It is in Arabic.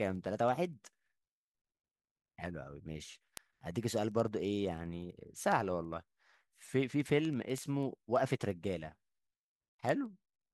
كام 3 1 حلو قوي ماشي هديك سؤال برضو ايه يعني سهل والله في في فيلم اسمه وقفة رجالة حلو